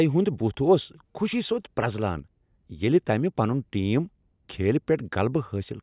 ہُند بتھ اوس خوشی سۭتۍ پرٛزلان ییٚلہ تٔمہ پنن ٹیٖم کھیلہ پیٹھ غلبہ حٲصل